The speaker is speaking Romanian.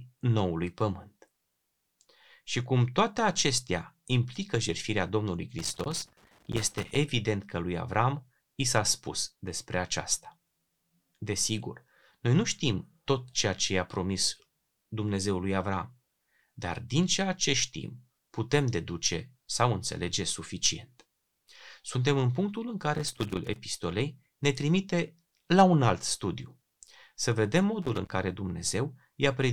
noului pământ. Și cum toate acestea implică jertfirea Domnului Hristos, este evident că lui Avram i s-a spus despre aceasta. Desigur, noi nu știm tot ceea ce i-a promis Dumnezeul lui Avram, dar din ceea ce știm, putem deduce sau înțelege suficient. Suntem în punctul în care studiul epistolei ne trimite la un alt studiu, să vedem modul în care Dumnezeu i-a